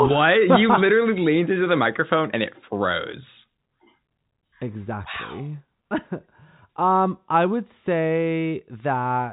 What? you literally leaned into the microphone and it froze. Exactly. Wow. um, I would say that